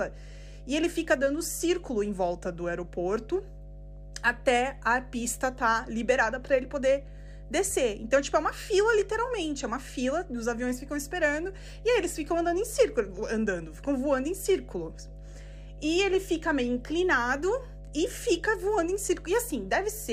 e ele fica dando círculo em volta do aeroporto até a pista tá liberada para ele poder descer. Então, tipo, é uma fila, literalmente. É uma fila, os aviões ficam esperando, e aí eles ficam andando em círculo, andando, ficam voando em círculo. E ele fica meio inclinado e fica voando em círculo. E assim, deve